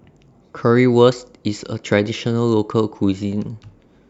Currywurst IS A Traditional Local Cuisine